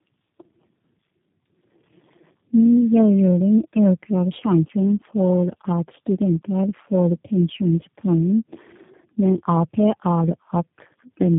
Ny regjering øker sjansen for at studenter får pensjonspoeng, men Ap er avventende.